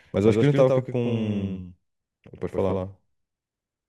Mas eu acho que ele não tava com. Pode falar.